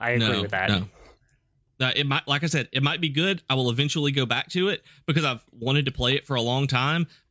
I agree no, with that. No. it might, like I said, it might be good. I will eventually go back to it because I've wanted to play it for a long time,